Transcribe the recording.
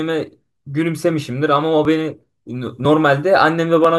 anneme gülümsemişimdir ama o beni no, normalde annem de bana